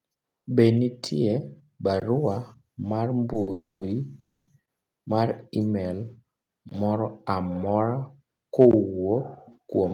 be nitie barua mar mbui mar email mor amora kowuok kuom